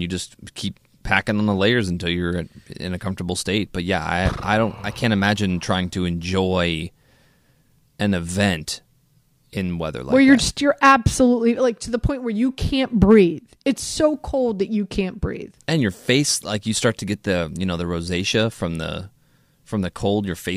you just keep packing on the layers until you're in a comfortable state. But yeah, I, I don't, I can't imagine trying to enjoy an event in weather like where you're that. just you're absolutely like to the point where you can't breathe. It's so cold that you can't breathe. And your face, like you start to get the you know the rosacea from the from the cold. Your face